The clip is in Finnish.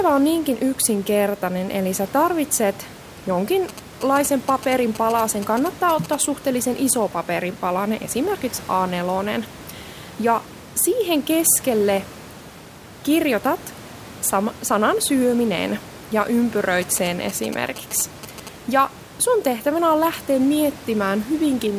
on niinkin yksinkertainen, eli sä tarvitset jonkinlaisen paperin palasen. Kannattaa ottaa suhteellisen iso paperin palanen, esimerkiksi A4. Ja siihen keskelle kirjoitat sanan syöminen ja ympyröit sen esimerkiksi. Ja sun tehtävänä on lähteä miettimään hyvinkin